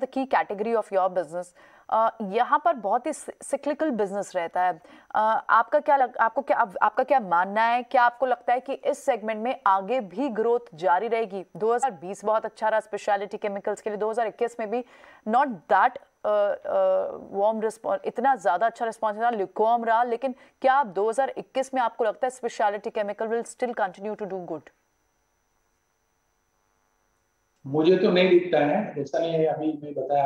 the की category of your business यहाँ पर बहुत ही सिक्लिकल बिजनेस रहता है आपका क्या लग आपको क्या आप, आपका क्या मानना है क्या आपको लगता है कि इस सेगमेंट में आगे भी ग्रोथ जारी रहेगी 2020 बहुत अच्छा रहा स्पेशलिटी केमिकल्स के लिए 2021 में भी नॉट दैट वार्म रिस्पॉन्स इतना ज़्यादा अच्छा रिस्पॉन्स रहा लिकॉम रहा लेकिन क्या आप 2021 में आपको लगता है specialty chemical will still continue to do good मुझे तो नहीं दिखता है जैसा नहीं है अभी मैं बताया